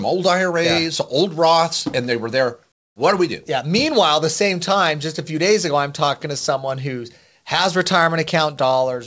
old IRAs, yeah. old Roths, and they were there. What do we do? Yeah. Meanwhile, the same time, just a few days ago, I'm talking to someone who has retirement account dollars,